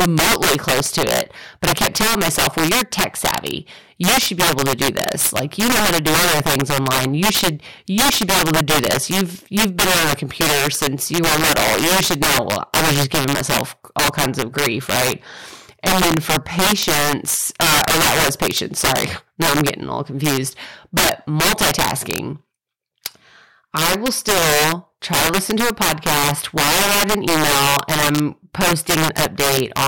remotely close to it. But I kept telling myself, well, you're tech savvy. You should be able to do this. Like you know how to do other things online. You should you should be able to do this. You've you've been on a computer since you were little. You should know. I was just giving myself all kinds of grief, right? And then for patience, uh, or that was patience. sorry. Now I'm getting all confused. But multitasking, I will still try to listen to a podcast while I write an email and I'm posting an update